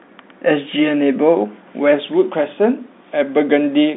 SG Enable Westwood Crescent and Burgundy